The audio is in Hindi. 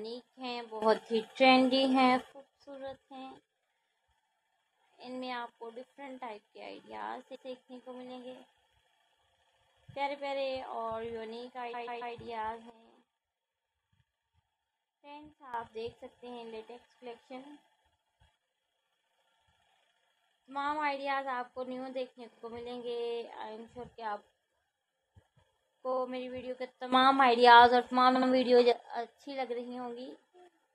यूनिक हैं बहुत ही ट्रेंडी हैं खूबसूरत हैं इनमें आपको डिफरेंट टाइप के आइडियाज़ देखने को मिलेंगे प्यारे प्यारे और यूनिक आइडियाज़ हैं फ्रेंड्स आप देख सकते हैं लेटेस्ट कलेक्शन तमाम आइडियाज़ आपको न्यू देखने को मिलेंगे आई एम श्योर कि आप आपको मेरी वीडियो के तमाम आइडियाज़ और तमाम वीडियो अच्छी लग रही होंगी